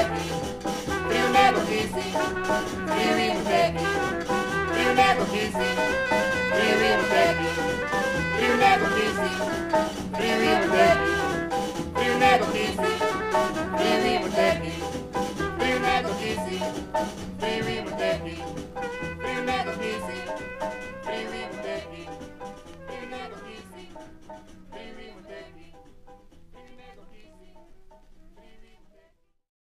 Music.